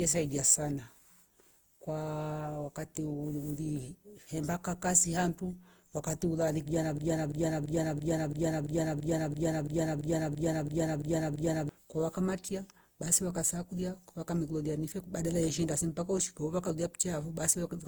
lia sana kwa wakati uuu- uungulile henda kaaka sia hantu wakati ula lig jana kuuoa kamatia basi wakasakulia waka mglolia nife badala yeshinda simpaka wo shika woova kajua kchavo basi wakavuka